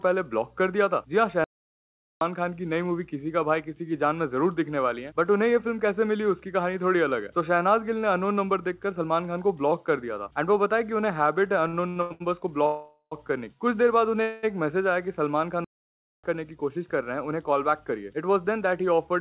पहले ब्लॉक कर दिया था जी हाँ शहनाज सलमान खान की नई मूवी किसी का भाई किसी की जान में जरूर दिखने वाली है बट उन्हें ये फिल्म कैसे मिली उसकी कहानी थोड़ी अलग है तो शहनाज गिल ने अनोन नंबर देखकर सलमान खान को ब्लॉक कर दिया था एंड वो बताया कि उन्हें हैबिट है अनोन नंबर को ब्लॉक करने की कुछ देर बाद उन्हें एक मैसेज आया कि सलमान खान करने की कोशिश कर रहे हैं उन्हें कॉल बैक करिए it was then that he offered